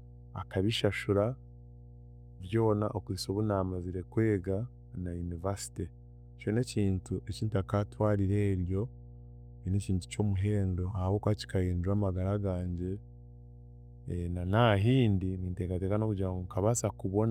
akabishashura byona okuhisa obu naamazire kwega na university ekyo n’ekintu ekintakatwarira eryo, ekyo n’ekintu ky'omuhendo ahabw'okuba kikahindura amagara gangye na naaha ahindi, ninteekateeka n'okugira ngu nkabaasa kubona